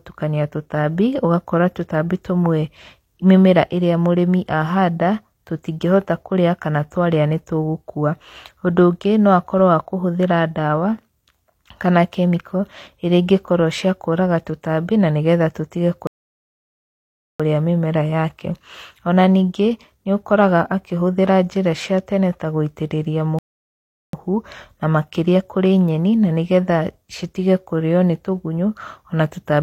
gũtukania tũtambi, ũgakora tũtambi tũmwe mĩmera ĩmwe ĩrĩa mũrĩmi ahanda, tũtingĩhota kũrĩa, kana twaria nĩ tũgũkua. Ũndũ ũngĩ no akorwo wa kũhũthĩra ndawa, kana kemiko iria ingĩkorwo cia kũraga tũtambi, na nĩgetha tũtige kũria mĩmera yake, ona ningĩ nĩ ũkoraga akĩhũthĩra njĩra cia tene ta gũitĩrĩria mũhu, na makĩria kũrĩ nyeni na nĩgetha citige kũrĩyo nĩ tũgunyũ, ona tũtambi